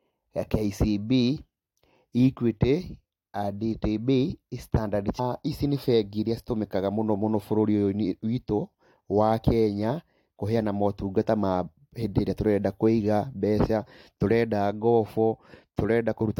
KCB, Equity, DTB , Starndard ici nĩ bengi iria citũmĩkaga mũno gũkũ bũrũri-inĩ ũyũ witũ wa Kenya kũheana motungata hĩndĩ ĩrĩa tũrenda kuiga mbeca tũrenda ngobo, tũrenda kũruta